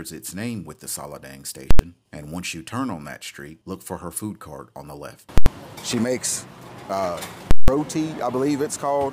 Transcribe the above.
its name with the Sala Daeng station, and once you turn on that street, look for her food cart on the left. She makes uh, roti, I believe it's called.